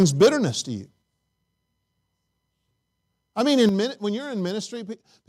bitterness to you. I mean, in min- when you're in ministry,